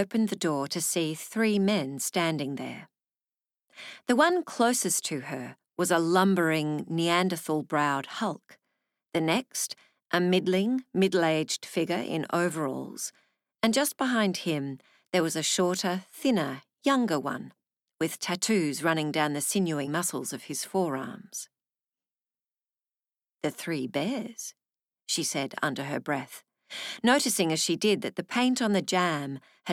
opened the door to see three men standing there. The one closest to her was a lumbering, Neanderthal browed hulk. The next, a middling, middle aged figure in overalls. And just behind him, there was a shorter, thinner, younger one, with tattoos running down the sinewy muscles of his forearms. The three bears, she said under her breath, noticing as she did that the paint on the jamb had